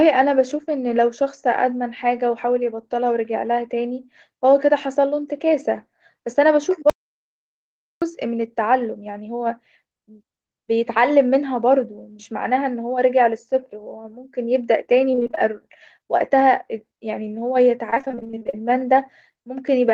انا بشوف ان لو شخص ادمن حاجة وحاول يبطلها ورجع لها تاني فهو كده حصل له انتكاسة بس انا بشوف جزء من التعلم يعني هو بيتعلم منها برضو مش معناها ان هو رجع للصفر هو ممكن يبدأ تاني ويبقى ر- وقتها يعني ان هو يتعافى من الادمان ده ممكن يبقى